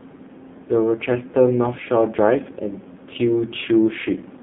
the Rochester Northshore Drive and Tew Chew Street